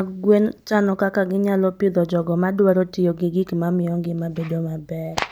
gwen chano kaka ginyalo pidho jogo madwaro tiyo gi gik mamiyo ngima bedo maber.